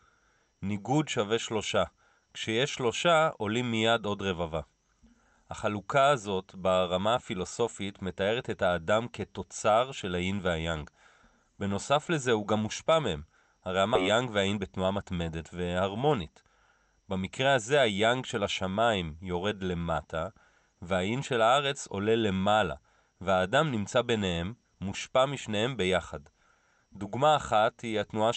ניגוד שווה שלושה. כשיש שלושה, עולים מיד עוד רבבה. החלוקה הזאת ברמה הפילוסופית מתארת את האדם כתוצר של האין והיאנג. בנוסף לזה הוא גם מושפע מהם, הרי אמרנו שהיאנג והאין בתנועה מתמדת והרמונית. במקרה הזה היאנג של השמיים יורד למטה, והאין של הארץ עולה למעלה, והאדם נמצא ביניהם, מושפע משניהם ביחד. דוגמה אחת היא התנועה